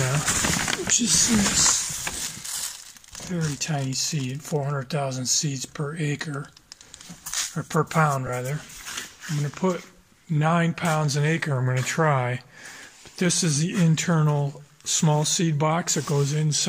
which is very tiny seed, 400,000 seeds per acre, or per pound rather. I'm going to put 9 pounds an acre, I'm going to try. But this is the internal small seed box that goes inside